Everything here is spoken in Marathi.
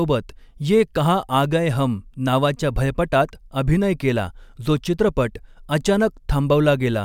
'ये कहाँ आ गये हम' नावाच्या भयपटात अभिनय केला, जो चित्रपट अचानक थांबवला गेला.